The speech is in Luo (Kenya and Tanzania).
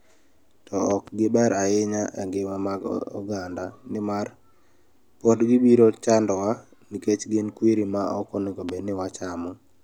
to ok giber ahinya e ngima mag oganda ni mar pod gibiro chandowa nikech gin kwiri ma ok onego bed ni wachamo.